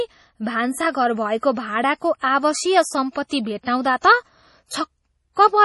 भान्साघर भएको भाडाको आवासीय सम्पत्ति भेट्टाउँदा त छक्क